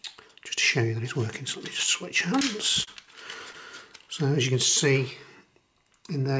just to show you that it's working. So let me just switch hands. So as you can see in there,